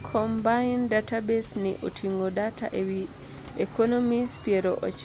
Combined database ni oting'o data ewii economies piero ochiko